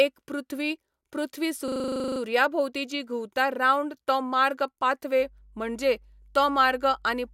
एक पृथ्वी, पृथ्वी सुर्या भोंवती जी घुंवता रावंड तो मार्ग पाथवे म्हणजें तो मार्ग आनी पृथ्वी